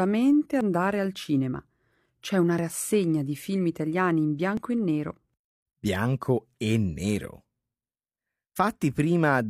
assolutamente andare al cinema. C'è una rassegna di film italiani in bianco e nero. Bianco e nero. Fatti prima